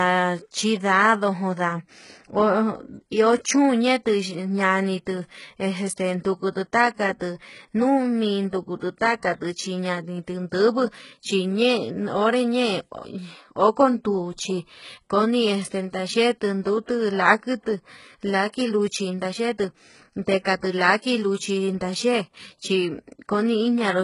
chindadu, ojondan ehu hu chú ñetuu xhiñanitu este nduku tuu takatu nunmin ndukutu takatu chin ñamii xhindugu xhiñe onré ñe'e, okon nduchí koni este tandee tundutu lakutu laki luchi chanyetu ndekatu laki luchí ndache'e chikoni iñanro